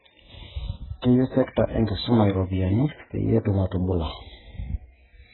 Keyiu sekta e enkisuma iropiyiani peyie etum atubula